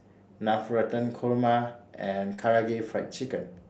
Navratan Korma and Karaage Fried Chicken